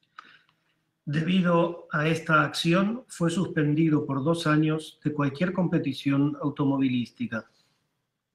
Debido a esta acción, fue suspendido por dos años de cualquier competición automovilística.